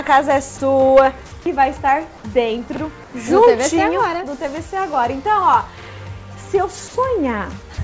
Casa é Sua, que vai estar dentro, juntinho do TVC agora. Do TVC agora. Então, ó, se eu sonhar,